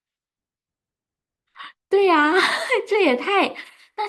对呀、这也太……那